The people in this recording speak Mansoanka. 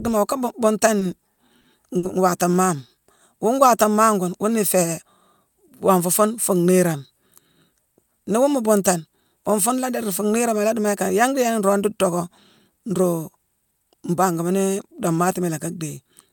dhiimo awoo ka bhuun- buuntane nwaatamame. Wuune waatamane ghune wuuna iféé wonfu fuune fuu niiroma. Nii fuune mu buuntane, wonfu fuune la dii dii fuu niirama ala diimo yicki yangh dii yangh nan nroog nruu docka, nruu mbangama nii doomaatima ila ka dhéye.